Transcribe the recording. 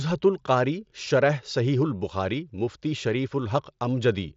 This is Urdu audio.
نُزهَةُ القاری شرح صحیحُ البخاری مفتی شریف الحق امجدی